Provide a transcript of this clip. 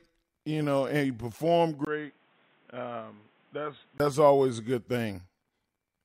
you know, and he performed great. Um, that's that's always a good thing.